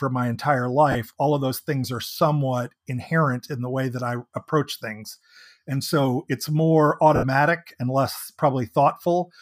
for my entire life, all of those things are somewhat inherent in the way that I approach things. And so it's more automatic and less probably thoughtful,